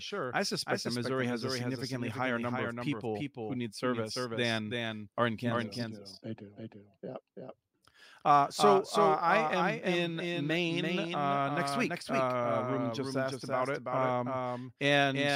sure, I suspect that Missouri has a significantly higher number of people who need service than are in Kansas. They do. They do. Yeah. Uh, so uh, I am in Maine uh, next week. Uh, Ruben just asked about it, um,